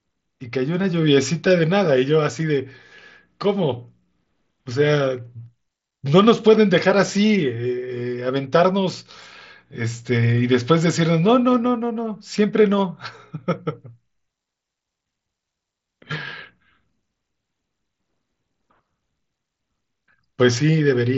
y cayó una lluviecita de nada, y yo así de, ¿cómo? O sea, no nos pueden dejar así, eh, eh, aventarnos, este, y después decirnos, no, no, no, no, no, siempre no. Pues sí, deberían,